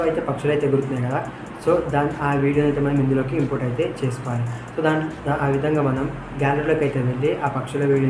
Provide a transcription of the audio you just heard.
అయితే పక్షులు అయితే ఎగురుతున్నాయి కదా సో దాని ఆ వీడియోని అయితే మనం ఇందులోకి ఇంపోర్ట్ అయితే చేసుకోవాలి సో దాని ఆ విధంగా మనం గ్యాలరీలోకి అయితే వెళ్ళి ఆ పక్షుల వీడియోని